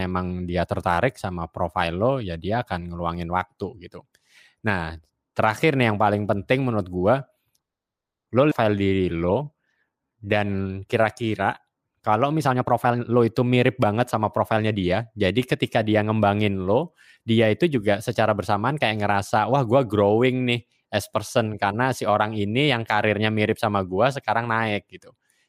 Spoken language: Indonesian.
emang dia tertarik sama profil lo ya dia akan ngeluangin waktu gitu. Nah, terakhir nih yang paling penting menurut gua, lo profil diri lo dan kira-kira kalau misalnya profil lo itu mirip banget sama profilnya dia, jadi ketika dia ngembangin lo, dia itu juga secara bersamaan kayak ngerasa, wah gue growing nih as person karena si orang ini yang karirnya mirip sama gue sekarang naik gitu.